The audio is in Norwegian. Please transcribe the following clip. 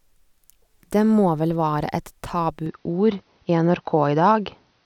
- Det må vel være et tabuord i NRK i dag?